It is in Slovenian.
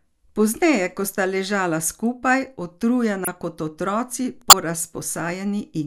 Pozneje, ko sta ležala skupaj, utrujena kot otroci po razposajeni